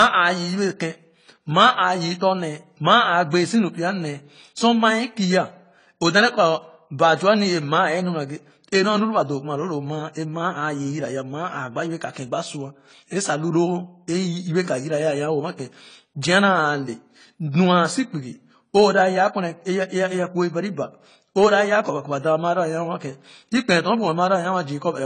maa a yii yebe ke'n maa ayii tɔ̃ nee maa a gbe-so nu pya nee sor maa eˉ kiah o da nee kɔ ba baa zua ni-ee maa eˉ lu naghe eˉ nu a'lu nu doo kuma loo lo maa e maa aayii yere ya maa a gba yebe kaken gba sua eˉ sa lu loo eˉ yii yebe ka yera yah a nwan wo ama ke'n zia naa le nu aa so kpugi o da yaa kwɛne eya eya eya a kure Bari ba o daa yaa koba koba dee maa loo a ma ke'n eˉ kpee tɔr buma maa loˉ nwan wo zoi cup ɛre